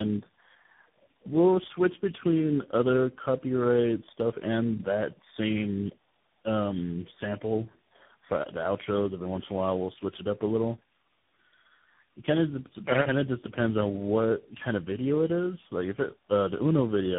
we'll switch between other copyright stuff and that same um sample for the outros every once in a while we'll switch it up a little it kind of uh-huh. kind of just depends on what kind of video it is like if it uh, the uno video